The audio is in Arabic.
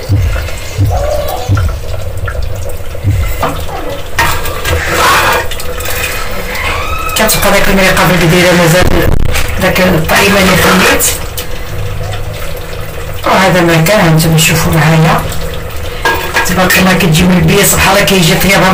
نتوما شوفوا معايا تبارك الله كتجي من البيه سبحان الله كيجي طيابها